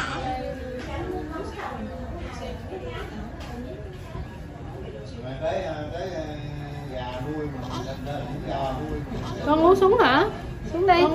Con lú xuống hả? Xuống đi.